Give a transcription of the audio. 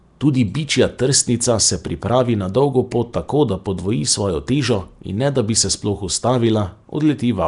Tudi bičja trstnica se pripravi na dolgo pot tako, da podvoji svojo težo, in ne da bi se sploh ustavila, odleti v